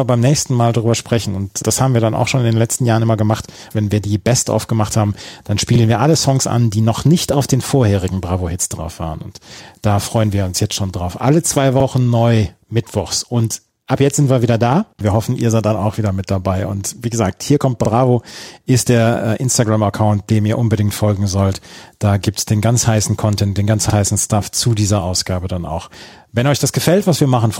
beim nächsten Mal drüber sprechen. Und das haben wir dann auch schon in den letzten Jahren immer gemacht. Wenn wir die Best of gemacht haben, dann spielen wir alle Songs an, die noch nicht auf den vorherigen Bravo Hits drauf waren. Und da freuen wir uns jetzt schon drauf. Alle zwei Wochen neu, mittwochs. Und Ab jetzt sind wir wieder da. Wir hoffen, ihr seid dann auch wieder mit dabei. Und wie gesagt, hier kommt Bravo, ist der äh, Instagram-Account, dem ihr unbedingt folgen sollt. Da gibt's den ganz heißen Content, den ganz heißen Stuff zu dieser Ausgabe dann auch. Wenn euch das gefällt, was wir machen,